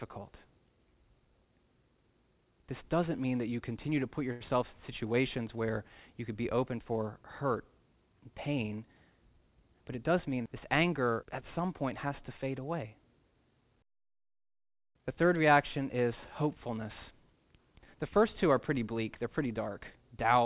difficult. This doesn't mean that you continue to put yourself in situations where you could be open for hurt and pain, but it does mean this anger at some point has to fade away. The third reaction is hopefulness. The first two are pretty bleak, they're pretty dark. Doubt,